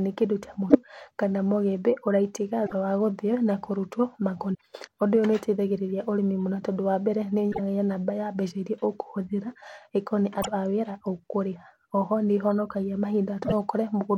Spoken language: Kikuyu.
nĩ kĩndũ ta mũtu, kana mũgĩmbĩ ũraitĩka wa gũthĩo na kũrutwo makoni. Ũndũ ũyũ nĩ ũteithagĩrĩria ũrĩmi mũno, tondũ wa mbere nĩ ũnyihagia namba ya mbeca iria ũkũhũthira okorwo nĩ aruti a wĩra ũkũrĩha. O ho nĩ ĩhonokagia mahinda, no ũkore mũgũnda